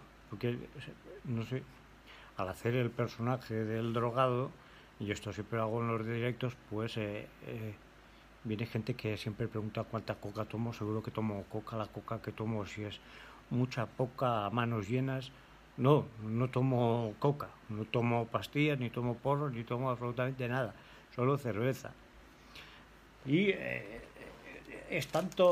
Porque, no sé, al hacer el personaje del drogado, y esto siempre lo hago en los directos, pues eh, eh, viene gente que siempre pregunta cuánta coca tomo, seguro que tomo coca, la coca que tomo si es mucha, poca, manos llenas, no, no tomo coca, no tomo pastillas, ni tomo porros, ni tomo absolutamente nada, solo cerveza. Y eh, eh, es